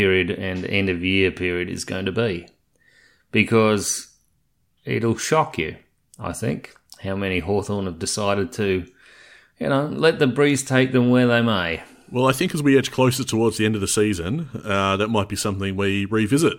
period and end of year period is going to be. Because it'll shock you, I think, how many Hawthorn have decided to you know, let the breeze take them where they may. Well, I think as we edge closer towards the end of the season, uh, that might be something we revisit.